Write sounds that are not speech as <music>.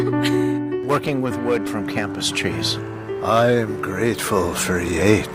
<laughs> Working with wood from campus trees. I am grateful for Yates.